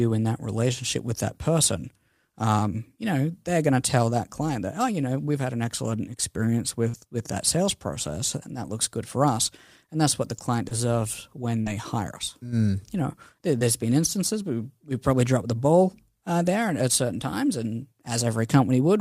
do in that relationship with that person, um, you know, they're going to tell that client that, oh, you know, we've had an excellent experience with with that sales process, and that looks good for us, and that's what the client deserves when they hire us. Mm. You know, there, has been instances we we probably dropped the ball uh, there at certain times, and as every company would